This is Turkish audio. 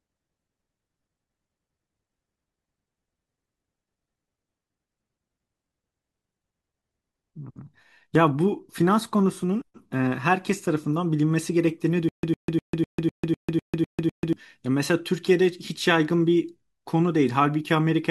Ya bu finans konusunun e, herkes tarafından bilinmesi gerektiğini Ya mesela Türkiye'de hiç yaygın bir konu değil. Halbuki Amerika'ya